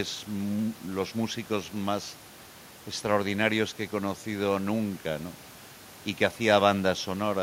mm, los músicos más extraordinarios que he conocido nunca, Y que hacía bandas sonoras,